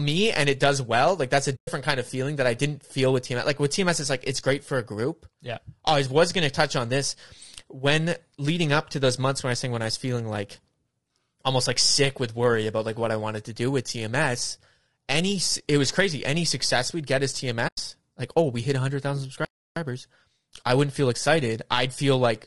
me, and it does well. Like that's a different kind of feeling that I didn't feel with TMS. Like with TMS, it's like it's great for a group. Yeah. Oh, I was gonna touch on this when leading up to those months when I was saying when I was feeling like almost like sick with worry about like what I wanted to do with TMS any it was crazy. Any success we'd get as TMS, like oh, we hit 100,000 subscribers. I wouldn't feel excited. I'd feel like